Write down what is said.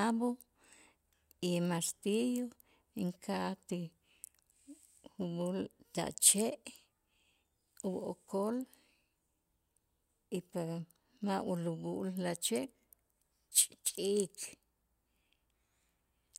y martillo inka'aj ti jo'mul ta che' uokol ipe- ma- ma' ulub'ul lache' chich chichik